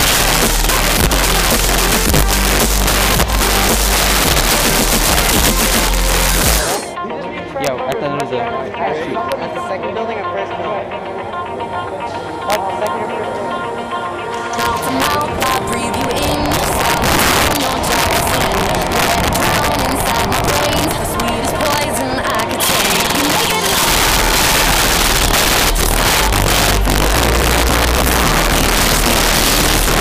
Mouth to mouth, I breathe you in. Swallow down your jacket's in. Let it drown.